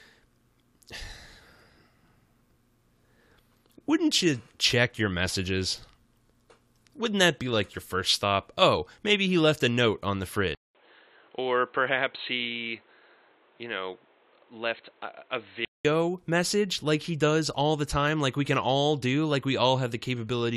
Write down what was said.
Wouldn't you check your messages? Wouldn't that be like your first stop? Oh, maybe he left a note on the fridge. Or perhaps he, you know, left a, a video message like he does all the time, like we can all do, like we all have the capability